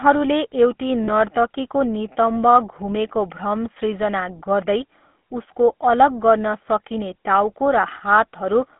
तिनीहरूले एउटी नर्तकीको नितम्ब घुमेको भ्रम सृजना गर्दै उसको अलग गर्न सकिने टाउको र हातहरू